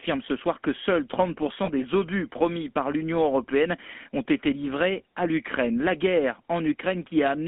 affirme ce soir que seuls 30% des obus promis par l'Union européenne ont été livrés à l'Ukraine. La guerre en Ukraine qui a amené